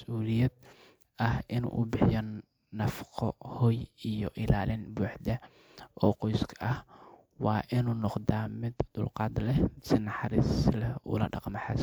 mas’uuliyad ah in uu bixiyo nafqo, hoy, iyo ilaalin buuxda oo qoyskiisa ah. Waa inuu noqdaa mid dulqaad leh, si naxariis leh ula dhaqma